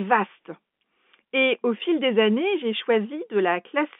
vaste. Et au fil des années, j'ai choisi de la classer